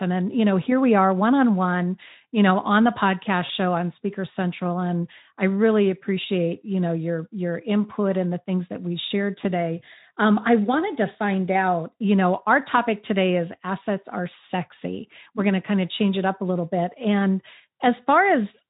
And, you know, here we are one on one, you know, on the podcast show on Speaker Central. And I really appreciate, you know, your your input and the things that we shared today. Um, I wanted to find out, you know, our topic today is assets are sexy. We're going to kind of change it up a little bit. And as far as,